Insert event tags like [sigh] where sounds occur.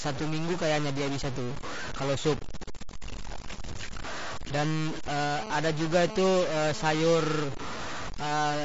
satu minggu kayanya dia bisa tu kalo sup dan [hesitation] ada juga itu [hesitation] sayur [hesitation]